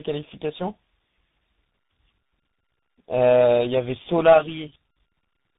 qualifications? Euh, Il y avait Solari.